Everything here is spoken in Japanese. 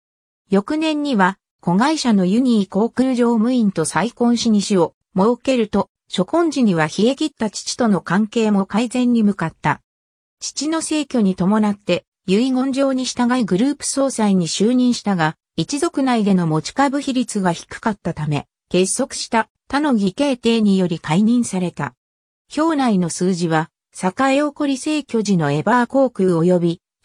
翌年には、子会社のユニー航空乗務員と再婚し西を設けると、初婚時には冷え切った父との関係も改善に向かった。父の逝去に伴って、遺言状に従いグループ総裁に就任したが、一族内での持ち株比率が低かったため、結束した他の義兄邸により解任された。表内の数字は、栄起こり正巨時のエバー航空及び、